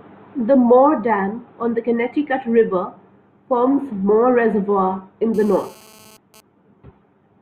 The Moore Dam on the Connecticut River forms Moore Reservoir in the north.